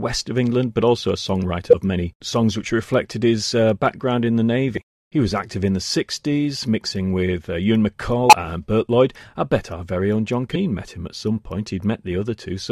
west of England, but also a songwriter of many songs which reflected his uh, background in the Navy. He was active in the 60s, mixing with uh, Ewan MacColl and Bert Lloyd. I bet our very own John Kaneen met him at some point. He'd met the other two,